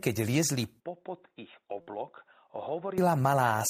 keď liezli popod ich oblok, hovorila malá